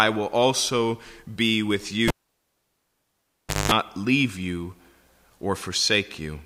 I will also be with you. not leave you or forsake you.